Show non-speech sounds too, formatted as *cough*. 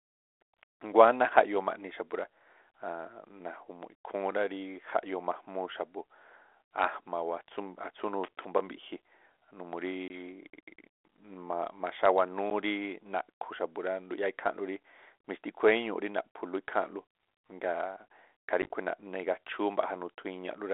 nguáná jaꞌyoo ma̱ꞌni̱ xa̱bu̱ rá, *hesitation* naju̱mu̱ꞌ ikhúún rá rí jaꞌyoo ma̱jmuu xa̱bu̱ ajma̱ o̱ atsú nuthu mbá mbiꞌji murííꞌ ma̱xáwanúú rí naꞌkhu̱ xa̱bu̱ rá, nduꞌyáá ikhá̱a̱nꞌlú rí mixtikhu wéñuuꞌ rí naꞌphulú ikháa̱nꞌlú, ngaa̱ ikhaa ríꞌkhui̱ naꞌne gachúú mbaꞌja nuthu iñaꞌlú